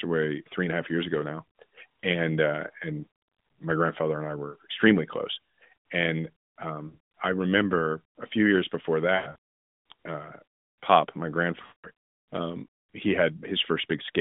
away three and a half years ago now, and uh, and my grandfather and I were extremely close. And um, I remember a few years before that, uh, Pop, my grandfather, um, he had his first big